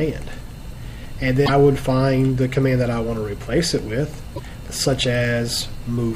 And then I would find the command that I want to replace it with, such as move